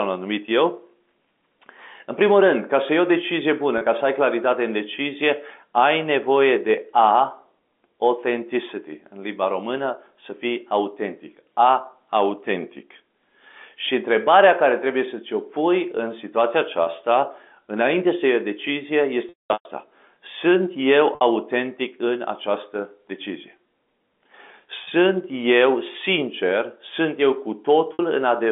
l-am numit eu. În primul rând, ca să iei o decizie bună, ca să ai claritate în decizie, ai nevoie de A, authenticity. În limba română, să fii autentic. A, autentic. Și întrebarea care trebuie să ți-o pui în situația aceasta, înainte să iei o decizie, este aceasta. Sunt eu autentic în această decizie? Sunt eu sincer? Sunt eu cu totul în